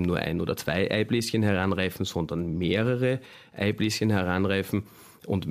nur ein oder zwei Eibläschen heranreifen, sondern mehrere Eibläschen heranreifen. Und